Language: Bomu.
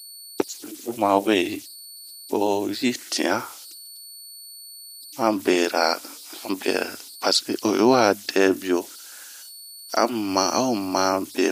Bun ma weyi, oyi ti'an hanbera parse'e oyi wa dɛbio. amma ao ma bemi